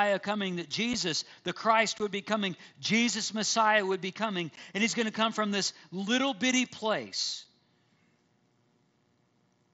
coming that Jesus, the Christ, would be coming. Jesus, Messiah, would be coming. And he's going to come from this little bitty place